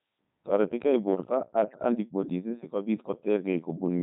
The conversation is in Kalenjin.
Toretigei bprto ak antibodies sikobit kotergei kobun